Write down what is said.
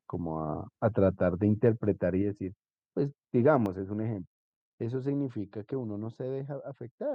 como a, a tratar de interpretar y decir, pues digamos, es un ejemplo. Eso significa que uno no se deja afectar.